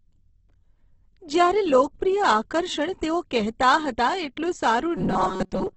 જ્યારે લોકપ્રિય આકર્ષણ તેઓ કહેતા હતા એટલું સારું નહોતું